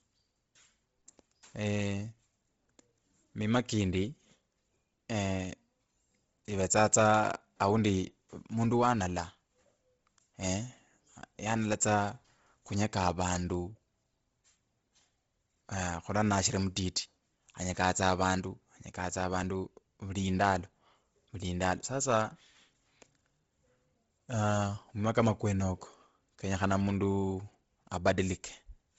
mima kindi eeeh ivetsa tsa aundi mundu wanala eeeh yanala tsa khunyeka avundu aaah khurula nashiri mutiti anyekaa tsa avandu, anyeka tsa avandu vuliindalo, vuliindalo. Sasa aaah mwima kama okwenoko kenyekhane mundu abadilike.